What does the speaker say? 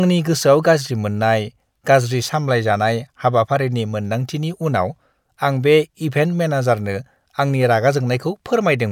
आंनि गोसोआव गाज्रि मोननाय, गाज्रि सामलायजानाय हाबाफारिनि मोनदांथिनि उनाव आं बे इभेन्ट मेनेजारनो आंनि रागा जोंनायखौ फोरमायदोंमोन!